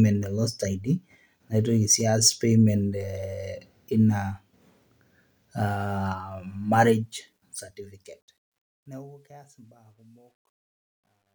e lost ID naitoki sii aas payment e ina uh [csmarriage certificate neeku keas imbaa kumok uh